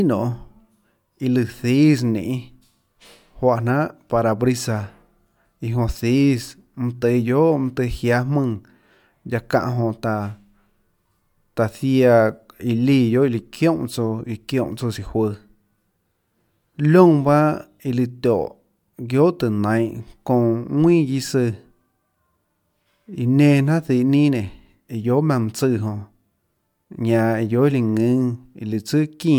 nionê iã lùã zíâs ninê juáhã jnanhà parabrisa iã jonã zíâs mønã tùhê guiohà mønã tùhê jiáâ jmùnã guiaâ çáhã jonã taã ziaã iã liã líã çióhà tsouã iã çióhå chíå juøå lióã bahâ iã lùã tióhå guiohà tùhå nainhå çounã ðuinà guiâ søã iã nenã jnánhà dihå ninâ nénå iã guiohà maùnã mønã tsùã jonã ñanã guiohà iã lùã ðùnâ iã lùã tsùà çínã